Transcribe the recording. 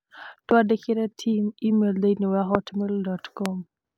Twandĩkĩre Tim e-mail thĩinĩ wa hotmail dot com